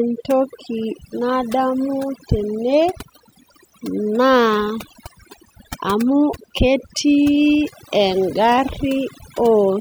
entoki nadamu tene na amu ketii engaru